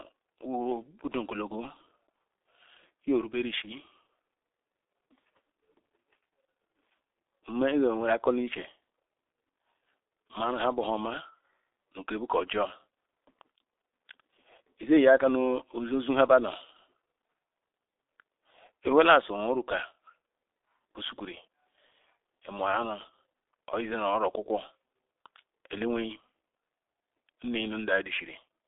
bu ndu ugulugo nye-ruberishi Meh ljo weh ru akoniche mara nhe bu homa nukeh bu nke-ojor lze eyi akah nu ozu nhe budu lwo-la SI nwojuka nweisu kuri lma-aru or lzere oro okukwo ele-nwei nnehi nu ndam-yi nyilhiri